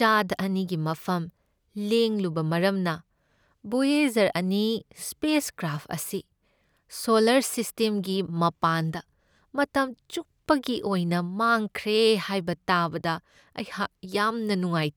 ꯆꯥꯗ ꯑꯅꯤꯒꯤ ꯃꯐꯝ ꯂꯦꯡꯂꯨꯕ ꯃꯔꯝꯅ ꯕꯣꯌꯦꯖꯔ ꯑꯅꯤ ꯁ꯭ꯄꯦꯁ ꯀ꯭ꯔꯥꯐ ꯑꯁꯤ ꯁꯣꯂꯔ ꯁꯤꯁꯇꯦꯝꯒꯤ ꯃꯄꯥꯟꯗ ꯃꯇꯝ ꯆꯨꯞꯄꯒꯤ ꯑꯣꯏꯅ ꯃꯥꯡꯈ꯭ꯔꯦ ꯍꯥꯏꯕ ꯇꯥꯕꯗ ꯑꯩꯍꯥꯛ ꯌꯥꯝꯅ ꯅꯨꯡꯉꯥꯏꯇꯕ